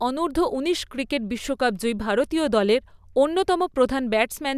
অনূর্ধ্ব উনিশ ক্রিকেট বিশ্বকাপ জয়ী ভারতীয় দলের অন্যতম প্রধান ব্যাটসম্যান